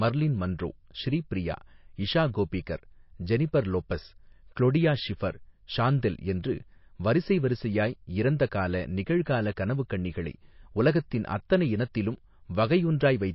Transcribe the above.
Marilyn Munro Sri Priya Isha Koppikar Jennifer லொப்பெஸ் க்ளொடியா Schiffer ஷாந்தெல் என்று வரிசைவரிசையாய் இறந்தகால நிகழ்கால கனவுக்கன்னிகளை உலகத்தின் அத்தனை இனத்திலும் வகையொன்றாய்